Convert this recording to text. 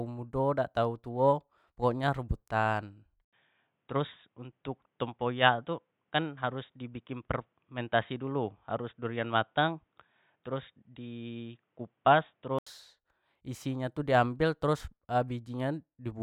mudo dak tau tuo pokok nyo harus rebutan terus untuk tempoyak tu harus di bikin fermentasi dulu harus durian matang terus di kupas trus isi nyo tu di ambil trus biji nyo kan di